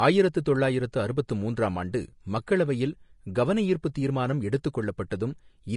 ஆயிரத்து தொள்ளாயிரத்து அறுபத்து மூன்றாம் ஆண்டு மக்களவையில் கவனஈர்ப்புத் தீர்மானம் எடுத்துக் கொள்ளப்பட்டதும்,